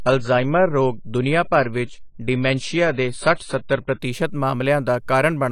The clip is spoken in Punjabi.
ਅਲਜ਼ਾਈਮਰ ਰੋਗ ਦੁਨੀਆ ਭਰ ਵਿੱਚ ਡਿਮੈਂਸ਼ੀਆ ਦੇ ਸੱਠ ਸੱਤਰ ਪ੍ਰਤੀਸ਼ਤ ਮਾਮਲਿਆਂ ਦਾ ਕਾਰਨ